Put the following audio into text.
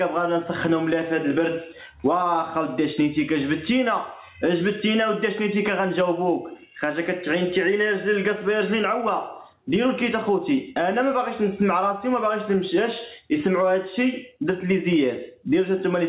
بغانا نسخنهم لها في هاد البرد واخا ودي شنيتيكا جبتينا جبتينا ودي شنيتيكا غنجاوبوك خرجا كتعين تعين يا رجلي القصبه يا رجلي نعوا ديروا الكيت اخوتي انا ما باغيش نسمع راسي وما باغيش نمشاش يسمعوا هادشي درت لي زيات ديروا حتى نتوما لي